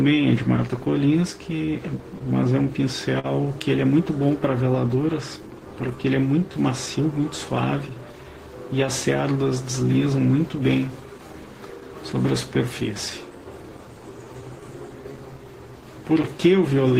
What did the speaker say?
também é de Marta Kolinski, mas é um pincel que ele é muito bom para veladuras, porque ele é muito macio, muito suave e as cerdas deslizam muito bem sobre a superfície. Por que o